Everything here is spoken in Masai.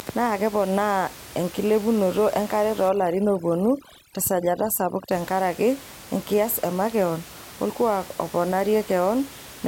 naa keponaa enkilepunoto enkare toolarin oopuon tesajata sapuk tenkaraki enkias e makewan olkuak oponarie kewan[naitekini